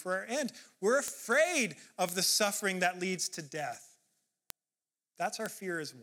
for our end. We're afraid of the suffering that leads to death. That's our fear as well.